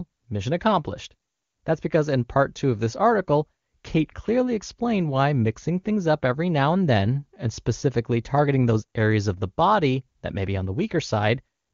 mission accomplished. That's because in part two of this article, Kate clearly explained why mixing things up every now and then, and specifically targeting those areas of the body that may be on the weaker side,